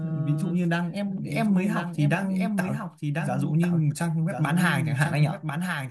ờ, ví dụ như đang em em mới học thì đang tạo giả dụ như một trang web bán hàng